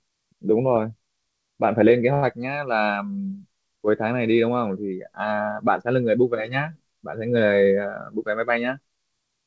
đúng rồi bạn phải lên kế hoạch nhá là ừm, cuối tháng này đi đúng không thì à, bạn sẽ là người book vé nhá bạn sẽ người à, book vé máy bay nhá